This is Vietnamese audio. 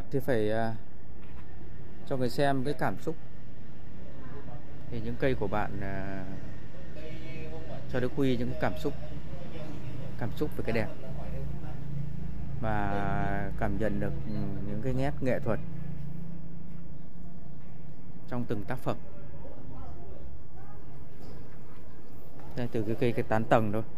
thì phải à, cho người xem cái cảm xúc thì những cây của bạn à, cho Đức Huy những cảm xúc cảm xúc về cái đẹp và cảm nhận được ừ, những cái nét nghệ thuật trong từng tác phẩm đây từ cái cây cái tán tầng thôi